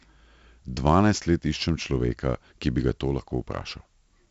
Dvanajst let iščem človeka, ki bi ga to lahko vprašal.